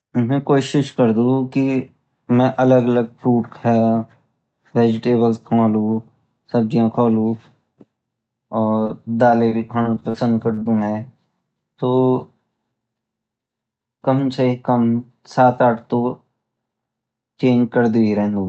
मै कोशिश करदू कि मैं अलग अलग फ्रूट खाऊं वेजटेबल्स खाऊं सब्जियां खाऊं और दालें भी खाना पसंद करदू मैं तो कम से कम सात - आठ तो चेंज करदी रहेंदु